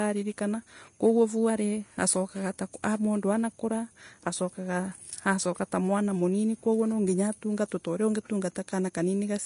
ararikana koguo varia ari koguo mundu anakura asokaga ta mwana munini kogu ni nginya atungatwe ta uria ungetungata